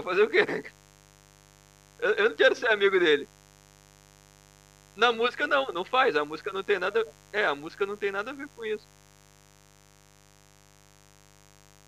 vou fazer o quê? Eu, eu não quero ser amigo dele. Na música não, não faz. A música não tem nada. É, a música não tem nada a ver com isso.